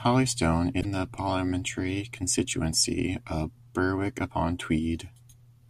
Holystone the parliamentary constituency of Berwick-upon-Tweed.